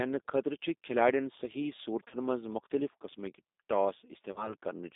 زیننہٕ خٲطرٕ چھِ کھلاڑٮ۪ن صحیح صورتن منٛز مختلف قٕسمٕک ٹاس استعمال کرنٕچ